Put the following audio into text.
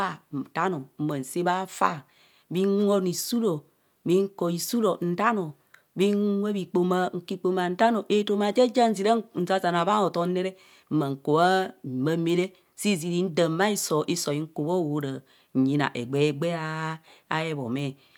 maa taano na saa bha afa, bhi wap isuro rhinko isuro ntaano, bhiwap ikpoma nkoo ikpama ntaano, otoma je ja zira nsazana bha otom ma kubha maamaa re sizirii daam baisoo, isoo hinku baohora, nyina egbee egbee abhobee.